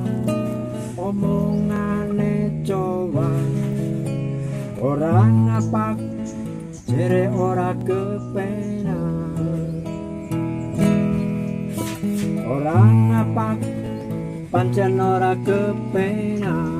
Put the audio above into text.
omongane coba? Orang ngapak, jere ora kepen. apa pancen ora kepenak